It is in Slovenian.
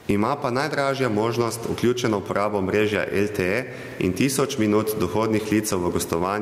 Ima pa najdražja možnost vključeno uporabo omrežja lte in tisoč minut dohodnih klicev v gostovanju